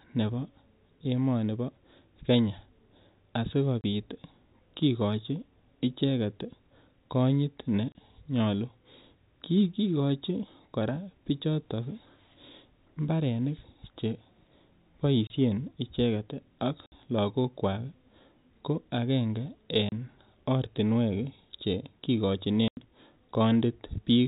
nepo emoni po Kenya asikopit kikochi icheket konyit nenyolu kikochi kora Pichoto mbarenik cheboishe icheket ak lakokwach ko akenge eng ortinwek chekikochinen kondit piik